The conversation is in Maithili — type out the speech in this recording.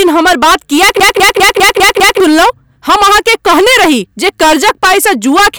हमर बात किएक सुनलहुँ? हम अहाँकेँ कहने रही जे कर्जक पाइसँ जुआ